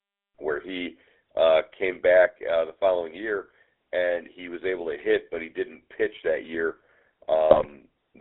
where he came back the following year and he was able to hit, but he didn't pitch that year. Um,